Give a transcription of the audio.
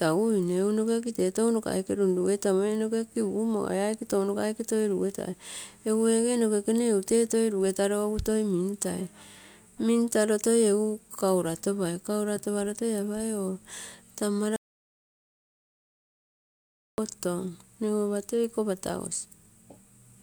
runrugetaguine egu tee nokekie touno no kaike runrugetamoi ee nokeki umosai aike touno nokaike toi rusetai. Egu ege nokene egu tee toi rugetaro eu mintai, mintaro toi esu kauratopai, kautotoparo toi apai oo tamara Kotom mne go lopa tee iko patagosi.